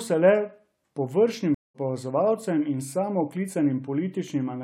se le površnim opazovalcem in samooklicanim političnim